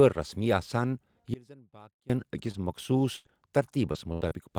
غٲر رسمی آسان، أکِس مخصوٗص ترتیٖبس مُطٲبِق